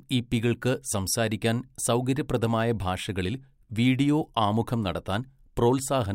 എംഇപികൾക്ക് സംസാരിക്കാൻ സൗകര്യപ്രദമായ ഭാഷകളിൽ വീഡിയോ ആമുഖം നടത്താൻ പ്രോത്സാഹനം